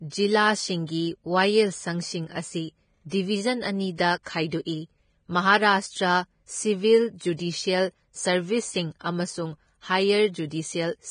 ꯖꯤꯂꯥꯁꯤꯡꯒꯤ ꯋꯥꯌꯦꯜꯁꯪꯁꯤꯡ ꯑꯁꯤ ꯗꯤꯚꯤꯖꯟ ꯑꯅꯤꯗ ꯈꯥꯏꯗꯣꯛꯏ ꯃꯍꯥꯔꯥꯁꯇ꯭ꯔ ꯁꯤꯚꯤꯜ ꯖꯨꯗꯤꯁ꯭ꯌꯦꯜ ꯁꯔꯕꯤꯁꯁꯤꯡ ꯑꯃꯁꯨꯡ ꯍꯥꯏꯌꯔ ꯖꯨꯗꯤꯁ꯭ꯌꯦꯜ